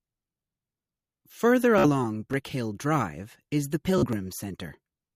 Further along Brickhill Drive is The Pilgrim Centre.